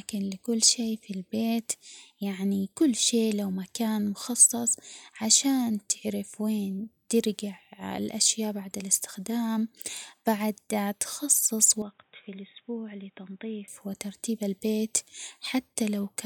أماكن لكل شي في البيت يعني كل شي له مكان مخصص عشان تعرف وين ترجع الأشياء بعد الاستخدام بعد تخصص وقت في الاسبوع لتنظيف وترتيب البيت حتى لو